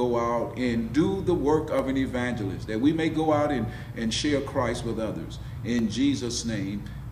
go out and do the work of an evangelist, that we may go out and, and share Christ with others. In Jesus' name,